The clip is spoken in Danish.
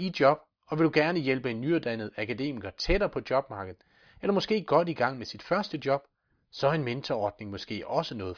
i job, og vil du gerne hjælpe en nyuddannet akademiker tættere på jobmarkedet, eller måske godt i gang med sit første job, så er en mentorordning måske også noget